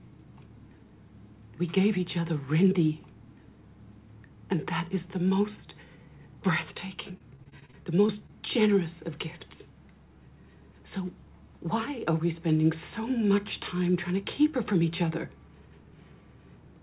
we gave each other Rindy. And that is the most breathtaking, the most generous of gifts. So why are we spending so much time trying to keep her from each other?